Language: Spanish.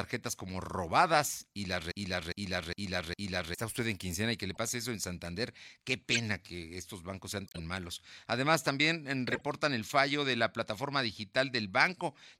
tarjetas como robadas y las Está usted en quincena y que le pase eso en Santander. Qué pena que estos bancos sean tan malos. Además también mm, reportan el fallo de la plataforma digital del banco